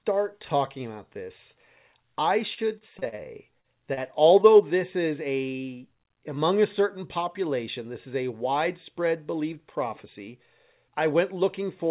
start talking about this, I should say that although this is a among a certain population, this is a widespread believed prophecy. I went looking